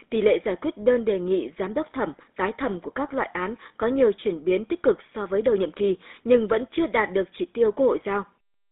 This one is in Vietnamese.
tỷ lệ giải quyết đơn đề nghị giám đốc thẩm, tái thẩm của các loại án có nhiều chuyển biến tích cực so với đầu nhiệm kỳ, nhưng vẫn chưa đạt được chỉ tiêu Quốc hội giao.